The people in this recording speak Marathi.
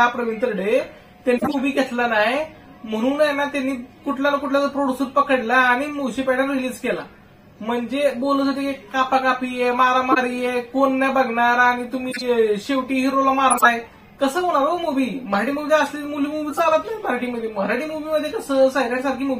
हा प्रवीण तरडे त्यांनी मूवी घेतला नाही म्हणून आहे ना त्यांनी कुठला ना कुठला प्रोड्युसर पकडला आणि मुशी पेढा रिलीज केला म्हणजे बोलत होते की कापाकापी आहे मारामारी आहे कोण नाही बघणार आणि तुम्ही शेवटी हिरोला मारलाय कसं होणार हो मूवी मराठी मूवी असलेली मुली मूवी चालत नाही मराठीमध्ये मराठी मध्ये कसं सायराट सारखी मूवी